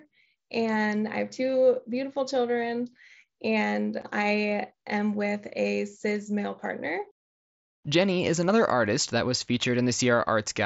and I have two beautiful children. And I am with a cis male partner. Jenny is another artist that was featured in the Sierra Arts